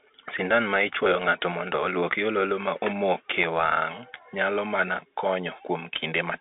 Sindan ma ichuowo ng'ato mondo oluoki ololo ma omok e wang' nyalo mano konyo kuom kinde